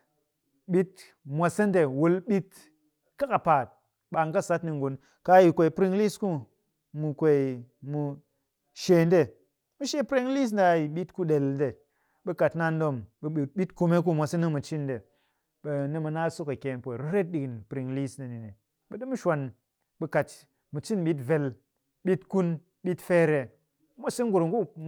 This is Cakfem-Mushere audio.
ɓit, mwase nde wul ɓit kakapaat, ɓe an kɨ sat ni ngun, kaa yi kwee piring liis ku mu kwee, mu shee nde, mu shee piring liis nde a yi ɓit ku ɗel nde. ɓe kaa naan ɗom ɓe ɓut ɓit kume ku mwase nimu cin nde, ɓe nimu naa sokɨkyeen pwet riret ɗikin piring liss ndeni ni. ɓe ɗimu shwan, ɓe kat mu cin ɓit. vel, ɓit kun, ɓit feer ee? Mwase ngurun ku mop.